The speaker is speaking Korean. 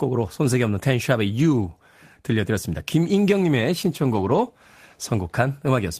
곡으로 손색이 없는 텐샵의 You 들려드렸습니다. 김인경님의 신청곡으로 선곡한 음악이었습니다.